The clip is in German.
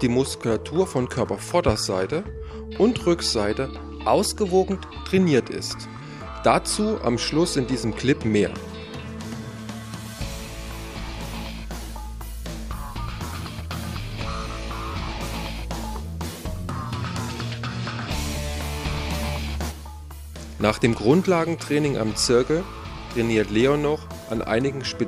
die Muskulatur von Körpervorderseite und Rückseite ausgewogen trainiert ist. Dazu am Schluss in diesem Clip mehr. Nach dem Grundlagentraining am Zirkel trainiert Leon noch an einigen